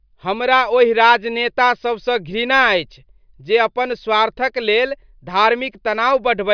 हमरा ओहि राजनेता सभसँ घृणा अछि जे अपन स्वार्थक लेल धार्मिक तनाव